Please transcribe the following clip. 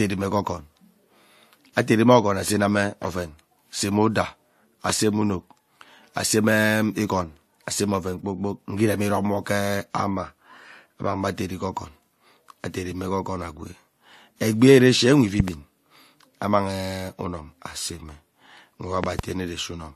me ederee gee oghon aderime ghee oghon azename oven asene udaa aseme uruk aseme eee ighoin aseme oven kpoo kpok nghe iromiromwe ghee ama amang mme aderi ghe oghon aderi ghee oghon agwee egbi ereshinwe amang ee unum aseme nwe agbe atene ereshi unom